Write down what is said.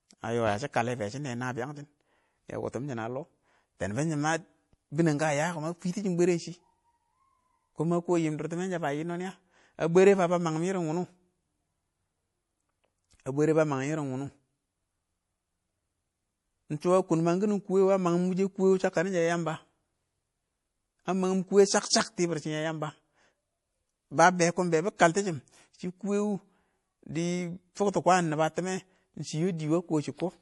yɔɔ ya shɪ kalle be shɪ nɛ naan biyang shɪn ,yɛ wutun shɪn a lɔɔ, tɛɛn bɪn shɪn ma bɪnɛng ɪng kə yə kʊmə fwiti shɪm mɪ bwrren shɪ. kʊn ma kɔɔn yɪn dʊrtɪmɛn ɪng shə nɪɪ inng yə? a bwere fə mangɪn ɪrɪn wʊnʊ, ə bwərɛ bə məng ɪrɪn wʊnʊ, ɪng shɔ a kʊn mang kiɪnɪ kuwe wɪ a mangɪm wʊshɛ kʊwɛ shəkənɪn shɛ yɛ yəmbə,ə məng kʊwɛ shək-shək tibir shɪn yɛ yamba, ba be kʊn nɛ bɪ kəltɪshɪn shɪ kuwe wʊ dɪ fʊktɔ kwan nɪbə ə tɪm yɛ ɪng shɪ wɪ dɪ ə kɔ shɪn kɔ.